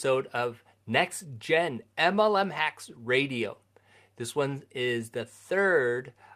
of Next Gen MLM Hacks Radio. This one is the third